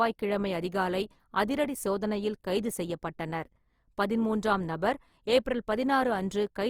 செவ்வாய்கிழமை அதிகாலை அதிரடி சோதனையில் கைது செய்யப்பட்டனர், பதிமூன்றாம் நபர் ஏப்ரல் பதினாறு அன்று